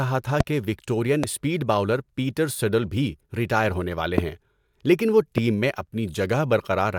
رہا تھا کہ Victorian speed bowler Peter Siddle بھی ریٹائر ہونے والے ہیں لیکن وہ ٹیم میں اپنی جگہ برقرار